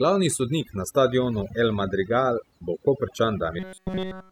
Glavni sodnik na stadionu El Madrigal bo Koprčan Damir Skomina.